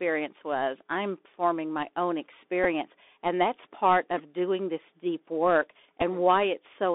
experience was. I'm forming my own experience. And that's part of doing this deep work and why it's so